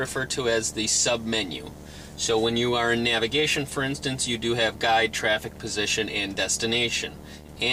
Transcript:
refer to as the submenu. So when you are in navigation, for instance, you do have guide, traffic, position, and destination.